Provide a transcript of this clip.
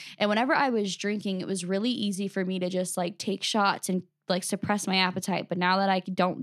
And whenever I was drinking, it was really easy for me to just like take shots and like suppress my appetite. But now that I don't